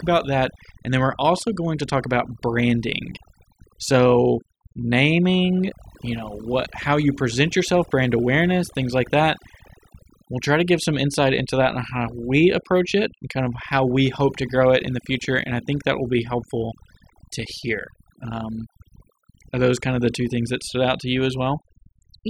about that. And then we're also going to talk about branding. So naming, you know, what how you present yourself, brand awareness, things like that. We'll try to give some insight into that and how we approach it and kind of how we hope to grow it in the future. And I think that will be helpful to hear. Um, are those kind of the two things that stood out to you as well?